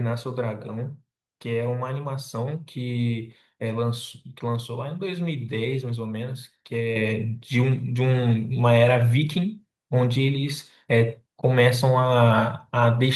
Treinar Seu Dragão, que é uma animação que, é, lançou, que lançou lá em 2010, mais ou menos, que é de, um, de um- uma era viking, onde eles é, começam a, a deixar